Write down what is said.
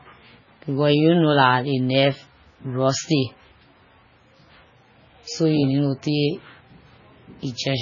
because you know dah ley knife rusty, so you need to take injection